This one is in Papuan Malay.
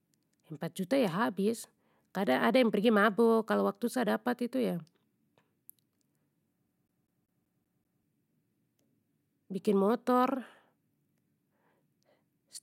Empat juta ya habis, kadang ada yang pergi mabok kalo waktu itu sa dapat itu ya, bikin motor,